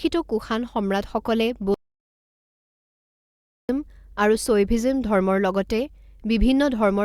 কুষাণ সম্ৰাটসকলে আৰু শৈভিজম ধৰ্মৰ লগতে বিভিন্ন ধৰ্মৰ